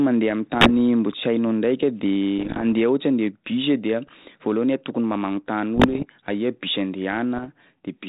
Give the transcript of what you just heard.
mandeha am'tany mbo tsy hainao ndraika de andeha ohatsy hoe andeha bus iha de voalohany a tokony mba magnontany olo hoe aia bus andehana de bus